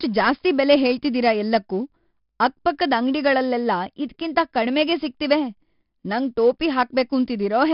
ಜಾಸ್ತಿ ಬೆಲೆ ಹೇಳ್ತಿದೀರ ಎಲ್ಲಕ್ಕೂ! ಅಕ್ಕಪಕ್ಕದ್‌ ಅಂಗ್ಡಿಗಳಲ್ಲೆಲ್ಲ ಇದ್ಕಿಂತ ಕಡ್ಮೆಗೇ ಸಿಗ್ತಿವೆ. ನಂಗ್ ಟೋಪಿ ಹಾಕ್ಬೇಕೂಂತಿದೀರೋ